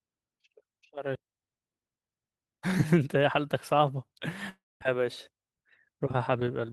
مش عارف. أنت يا حالتك صعبة يا باشا روح يا حبيب قلبي